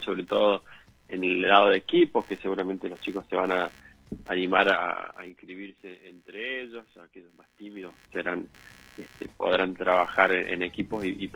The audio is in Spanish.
sobre todo en el lado de equipos, que seguramente los chicos se van a animar a, inscribirse entre ellos, aquellos más tímidos serán este, podrán trabajar en, equipos y,